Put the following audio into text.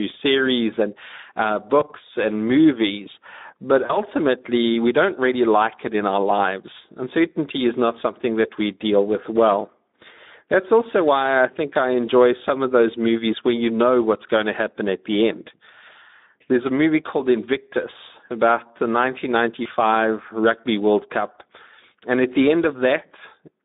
series and uh, books and movies, but ultimately, we don't really like it in our lives. Uncertainty is not something that we deal with well. That's also why I think I enjoy some of those movies where you know what's going to happen at the end. There's a movie called Invictus about the 1995 Rugby World Cup and at the end of that,